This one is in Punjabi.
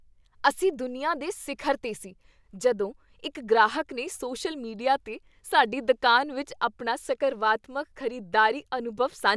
ਅਸੀਂ ਦੁਨੀਆ ਦੇ ਸਿਖਰ 'ਤੇ ਸੀ ਜਦੋਂ ਇੱਕ ਗ੍ਰਾਹਕ ਨੇ ਸੋਸ਼ਲ ਮੀਡੀਆ 'ਤੇ ਸਾਡੀ ਦੁਕਾਨ ਵਿੱਚ ਆਪਣਾ ਸਕਰਵਾਤਮਕ ਖ਼ਰੀਦਦਾਰੀ ਅਨੁਭਵ